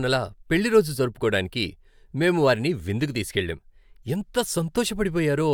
పెళ్లిరోజు జరుపుకోడానికి మేము వారిని విందుకి తీసుకెళ్ళాం. ఎంత సంతోషపడిపోయారో!